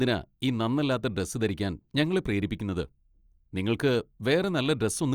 എന്തിനാ ഈ നന്നല്ലാത്ത ഡ്രസ്സ് ധരിക്കാൻ ഞങ്ങളെ പ്രേരിപ്പിക്കുന്നത്? നിങ്ങൾക്ക് വേറെ നല്ല ഡ്രസ്സ് ഒന്നും